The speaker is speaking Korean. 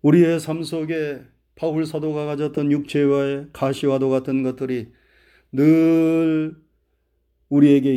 우리의 삶 속에 바울 사도가 가졌던 육체와의 가시와도 같은 것들이 늘 우리에게